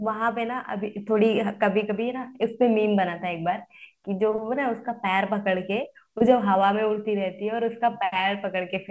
वहां पे ना अभी थोड़ी कभी कभी ना उस पे मीम बना था एक बार कि जो वो ना उसका पैर पकड़ के वो जब हवा में उड़ती रहती है और उसका पैर पकड़ के